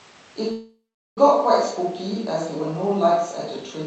it got quite spooky as there were no lights at the train